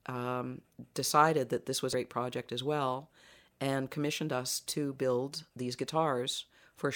um, decided that this was great project as well, and commissioned us to build these guitars for a